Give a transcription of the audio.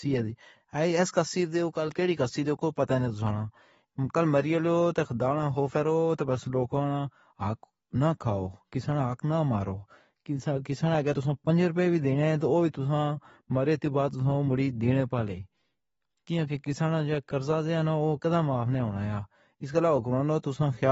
نساں نیں۔ اے کسیر دیو۔ کل دے دیو کو پتہ نئیں تو کل مر گیا خدا نے کھو پھیرو بس لوکو نہ آکو نہ کھاؤ، کسی نہ آنکھ نہ مارو۔ کسی نے تو پنج روپے وی دینا تو او وی توں سا مارے تو بات مڑی دین والے دی کسان وانگوں قرضہ دے اونا او کدھے معاف نہ ہونا۔ اس کلہ کو تو خیال